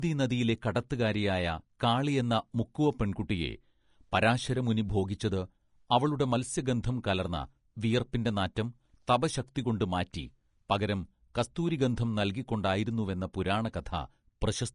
കാളിന്ദിനദിയിലെ കടത്തുകാരിയായ കാളിയെന്ന മുക്കുവപ്പെൺകുട്ടിയെ പരാശരമുനി ഭോഗിച്ചത് അവളുടെ മത്സ്യഗന്ധം കലർന്ന വിയർപ്പിന്റെ നാറ്റം തപശ്ശക്തികൊണ്ട് മാറ്റി പകരം കസ്തൂരിഗന്ധം നൽകിക്കൊണ്ടായിരുന്നുവെന്ന പുരാണകഥ